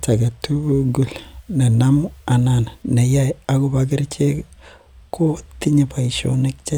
agetugul nenomi anan neyoe akobo kerichek ii ko tinye boisionik